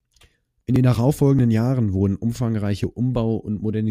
In den darauffolgenden Jahren wurden umfangreiche Umbau- und